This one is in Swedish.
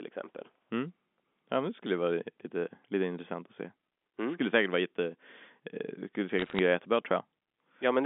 exempel. Mm. Ja men det skulle vara lite, lite intressant att se. Mm. Det skulle säkert vara jätte, eh, skulle säkert fungera jättebra tror jag. Ja, men